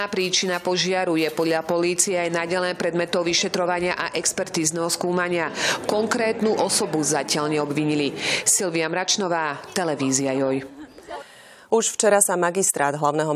príčina požiaru je podľa polície aj naďalej predmetov vyšetrovania a expertizného skúmania. Konkrétnu osobu zatiaľ neobvinili. Silvia Mračnová, televízia Joj. Už včera sa magistrát hlavného